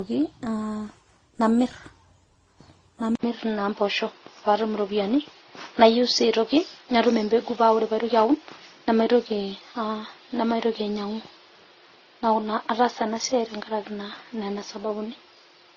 aitoki namirr sii impoosho paatum iropiyiani nayieu sii aitoki natum empeku paa tenaitoki aun, nemaitoki ainyiang'u neeku naa ataasa ena siai tengaraki naa Nena sababuni.